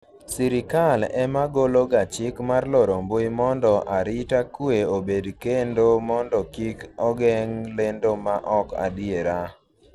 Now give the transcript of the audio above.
sirikal ema golo ga chik mar loro mbui mondo arita kwe obedi kendo mondo kik ogeng' lendo ma ok adieri